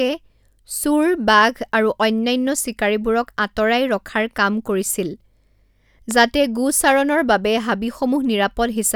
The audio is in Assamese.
চোৰ বাঘ আৰু অন্যান্য চিকাৰীবোৰক আঁতৰাই ৰখাৰ কাম কৰিছিল যাতে গোচাৰণৰ বাবে হাবিসমূহক নিৰাপদ